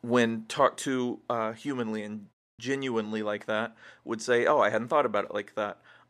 when talked to uh, humanly and genuinely like that, would say, "Oh, I hadn't thought about it like that."